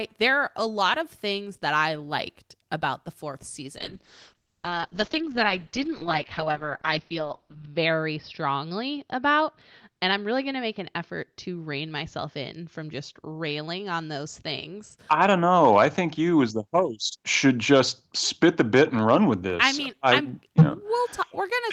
there are a lot of things that I liked about the fourth season. Uh, the things that I didn't like, however, I feel very strongly about, and I'm really going to make an effort to rein myself in from just railing on those things. I don't know. I think you, as the host, should just spit the bit and run with this. I mean, I, am you know. we'll ta- we're going